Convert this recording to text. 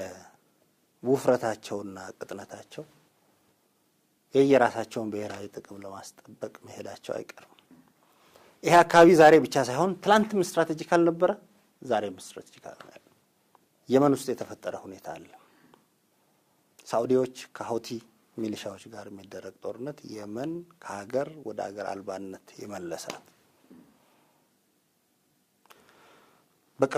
ውፍረታቸውና ቅጥነታቸው የየራሳቸውን ብሔራዊ ጥቅም ለማስጠበቅ መሄዳቸው አይቀርም። ይሄ አካባቢ ዛሬ ብቻ ሳይሆን ትላንትም ስትራቴጂካል ነበረ፣ ዛሬም ስትራቴጂካል የመን ውስጥ የተፈጠረ ሁኔታ አለ። ሳኡዲዎች ከሀውቲ ሚሊሻዎች ጋር የሚደረግ ጦርነት የመን ከሀገር ወደ ሀገር አልባነት የመለሰ በቅርቡ